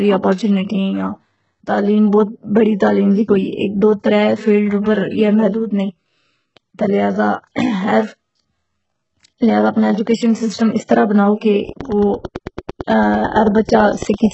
اپورچنیٹی ہیاں۔ تعلیم بہت بڑی تعلیم جی کوئی ایک دو ترے فیلڈ اوپر یہ محدود نہیں۔ تہ لہٰذا ہر لہٰذا اپنے ایجوکیشن سسٹم اس طرح بناؤ کہ وہ ہر بچہ سیکھی